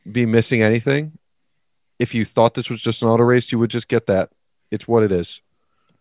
be missing anything. If you thought this was just an auto race, you would just get that. It's what it is